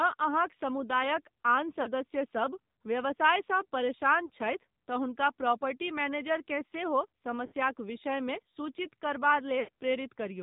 अहाँक समुदायक आन सदस्यसभ व्यवसायसँ परेशान छथि तँ हुनका प्रॉपर्टी मैनेजरकेँ सेहो समस्याक विषयमे सूचित करबा लेल प्रेरित करियौ।